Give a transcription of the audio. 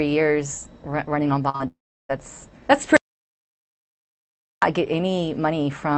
years running on volunteers. That's that's pretty not get any money from